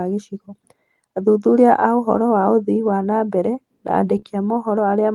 gĩcigo, athuthuria a ũhoro wa ũthii wa na mbere, na andĩki a mohoro arĩa